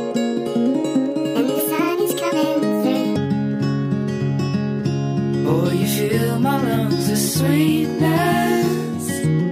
and the sun is coming through. Boy, you feel my lungs are sweet now.